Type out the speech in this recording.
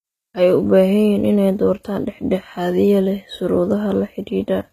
Waxay u baahan yihiin inay doortaan dhexdhexaadiye leh shuruudaha la xidhiidha.